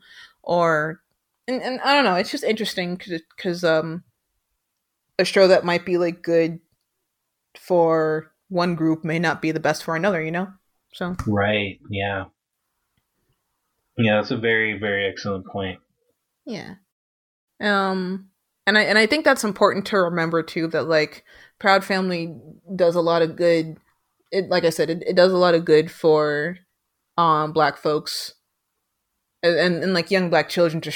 or and and I don't know, it's just interesting because because um a show that might be like good for one group may not be the best for another, you know. So right, yeah, yeah, that's a very very excellent point. Yeah, um, and I and I think that's important to remember too that like Proud Family does a lot of good. It like I said, it, it does a lot of good for um black folks and, and, and like young black children to